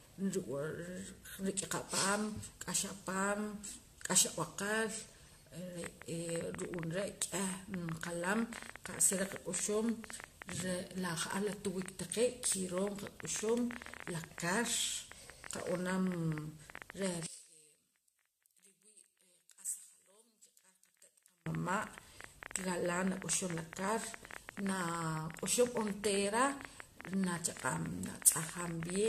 rik'a apaam k'axa apaam k'axa ab'aqel re'ee ru'uum re' k'eh nqalam qa'sa re' qak'uxum re' la ja'ar la tiwik taqee' kiroo qak'uxum la kar qab'anam reh re'ee riwii' q'as ajaloom nkiq'ar qate't qamama' galaan nak'uxum la kar naa k'uxum onteera nachaq'aam natz'ajam bien